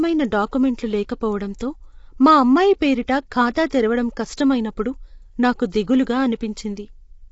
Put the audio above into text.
డాక్యుమెంట్లు లేకపోవటంతో మా అమ్మాయి పేరిట ఖాతా తెరవడం కష్టమైనప్పుడు నాకు దిగులుగా అనిపించింది.